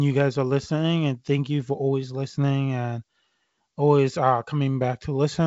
you guys are listening, and thank you for always listening. And always uh, coming back to listen.